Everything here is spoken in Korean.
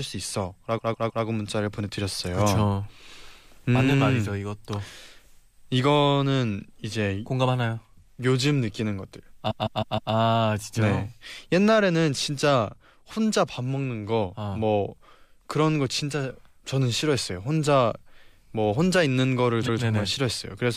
수 있어라고 문자를 보내드렸어요. 그렇죠. 음, 맞는 말이죠 이것도. 이거는 이제 공감하나요? 요즘 느끼는 것들. 아진짜 네. 옛날에는 진짜 혼자 밥 먹는 거, 아. 뭐 그런 거 진짜 저는 싫어했어요. 혼자 뭐 혼자 있는 거를 정말 네네. 싫어했어요. 그래서